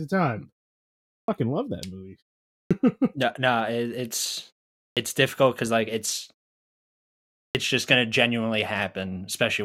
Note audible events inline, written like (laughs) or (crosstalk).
of time. I fucking love that movie. (laughs) no, no, it, it's it's difficult because like it's it's just going to genuinely happen, especially